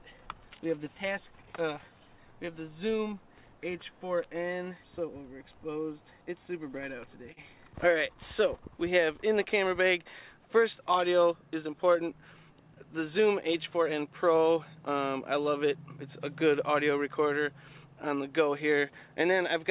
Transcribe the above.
We have the task. Uh, we have the zoom H4n. So overexposed. It's super bright out today. All right, so we have in the camera bag. First, audio is important the Zoom H4n Pro, um, I love it. It's a good audio recorder on the go here. And then I've